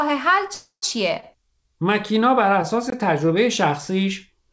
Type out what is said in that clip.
حل چیه مکینا بر اساس تجربه شخصیش